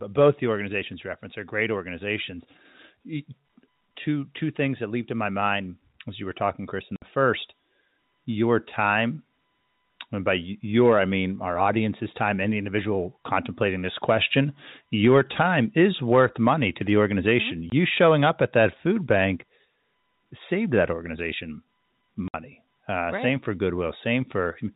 but both the organizations reference are great organizations. Two two things that leaped in my mind as you were talking, Chris. And first your time and by your i mean our audience's time any individual contemplating this question your time is worth money to the organization mm-hmm. you showing up at that food bank saved that organization money uh, right. same for goodwill same for